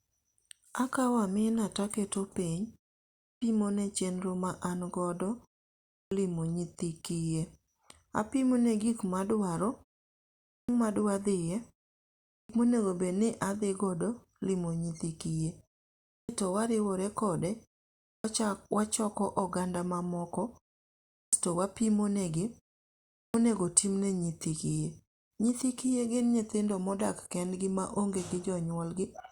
Akawo amina to aketo piny, apimone chendro ma an godo limo nyithikiye apimone gik ma dwaro, ma adwathiye, monego bed ni athi godo limo nyithi kiye, kaeto wariwore kode wachoko oganda mamoko basto wapimonegi onego timne nyithi kiye. Nyithikiye gin nyithindo ma odak kendgi maonge gi jonyuolgi,